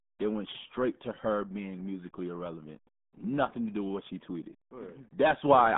they went straight to her being musically irrelevant. Mm. Nothing to do with what she tweeted. That's why